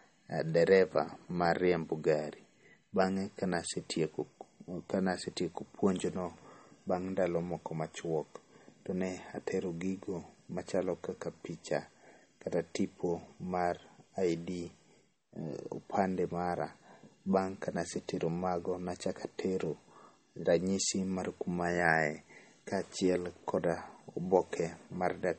dereva mar riembo gari. Bang'e kanasetieko puonjno bang' ndalo moko machuok, to ne atero gigo machalo kaka picha kata tipo mar ID, opande mara. Bang' kanasetero mago, nachakatero ranyisi mar kuma yae, kaachiel kod oboke mar